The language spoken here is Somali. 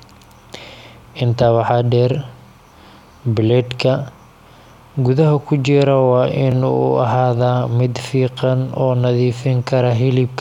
Intaa waxaa dheer, blade-ka gudaha ku jira waa in uu ahaadaa mid fiiqan oo nadiifin kara hilibka